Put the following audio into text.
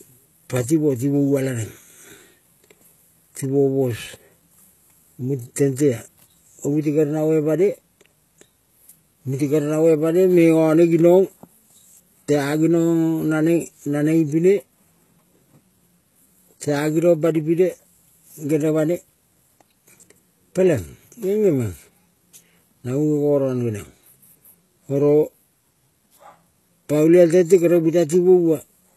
pati-mo timova laneng. Timo bos mutentea mute kere namo ipane, mute kere namo ipano me ngane ginong tea ginong naneng, naneng ipino tea genong banipine genemane peleng nge nge meng na munge ngo ron geniong, oro pa olial tente kere muta ti mouva